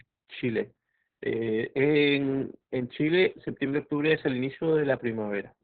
Chile. Eh, en, en Chile, septiembre, octubre es el inicio de la primavera.